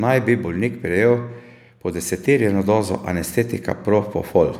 naj bi bolnik prejel podeseterjeno dozo anestetika propofol.